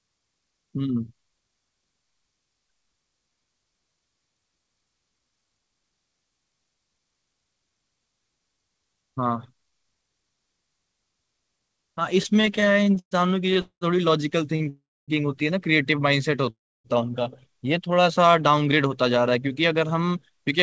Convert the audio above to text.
हम्म हाँ हाँ इसमें क्या है इंसानों की जो थोड़ी लॉजिकल थिंकिंग होती है ना क्रिएटिव माइंडसेट होता है उनका ये थोड़ा सा डाउनग्रेड होता जा रहा है क्योंकि अगर हम क्योंकि